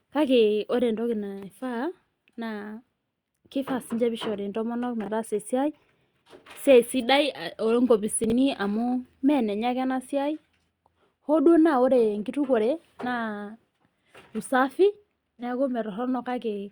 kake ore entoki naifaa, naa kifaa sinche pishori intomonok metaasa esiai, esiai sidai onkopisini amu menenye ake enasiai. Hoduo naa ore enkitukore naa usafi, neku metorrono kake